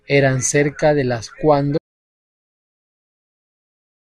Eran cerca de las cuando